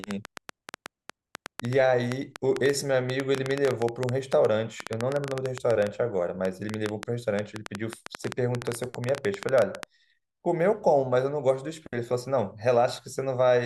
E aí, o- esse meu amigo, ele me levou para um restaurante. Eu não lembro o nome do restaurante agora, mas ele me levou para um restaurante. Ele pediu, se perguntou se eu comia peixe. Eu falei, olha, comer eu como, mas eu não gosto dos peixes. Ele falou assim, não, relaxa que você não vai,